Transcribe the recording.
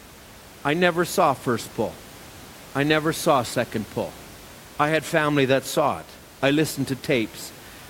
I never saw first pull, I never saw second pull. I had family that saw it, I listened to tapes,